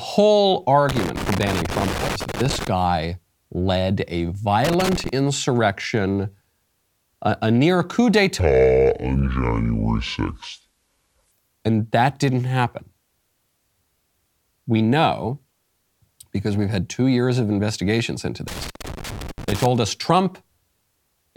whole argument for banning Trump was that this guy led a violent insurrection, a, a near coup d'etat on January 6th. And that didn't happen. We know because we've had two years of investigations into this. They told us Trump